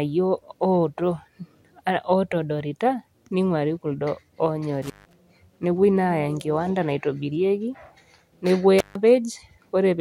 ooto, otodorita neing'wari kuldo oonyori, nepuoi naa aaya enkiwanda naitobirieki, nepuoi aapej, ore